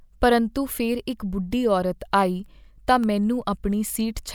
ਪਰੰਤੂ ਫਿਰ ਇੱਕ ਬੁੱਢੀ ਔਰਤ ਆਈ ਤਾਂ ਮੈਨੂੰ ਆਪਣੀ ਸੀਟ